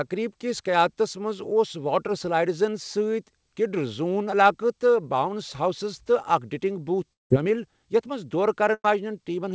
تقریٖب کِس قیادتس منٛز اوس واٹر سلائیڈزَن سۭتۍ کِڈز زون علاقہ، تہٕ باونٛس ہاوسِز تہٕ اکھ ڈنکنٛگ بوٗتھ شٲمِل، یَتھ منٛز دورٕ کرَن واجٮیٚنۍ ٹیمن